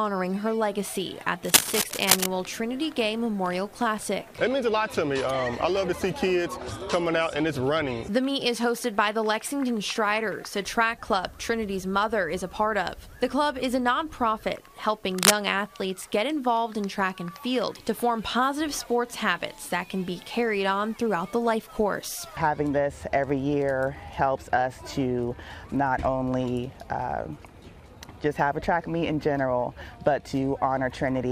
honoring her legacy at the sixth annual Trinity Gay Memorial Classic. It means a lot to me. Um, I love to see kids coming out and it's running. The meet is hosted by the Lexington Striders, a track club Trinity's mother is a part of. The club is a nonprofit helping young athletes get involved in track and field to form positive sports habits that can be carried on throughout the life course. Having this every year helps us us to not only uh, just have a track meet in general, but to honor Trinity